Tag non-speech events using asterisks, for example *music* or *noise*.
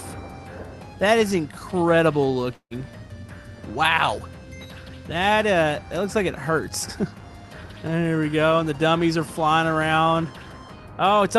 That is incredible looking. Wow. That, uh, it looks like it hurts. *laughs* There we go, and the dummies are flying around. Oh, it's